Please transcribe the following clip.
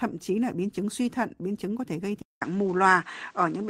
thậm chí là biến chứng suy thận biến chứng có thể gây tình trạng mù loà ở những bệnh nhân đái